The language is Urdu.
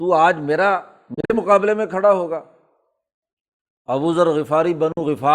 تو آج میرا میرے مقابلے میں کھڑا ہوگا ابو ذر غفاری بنو غفار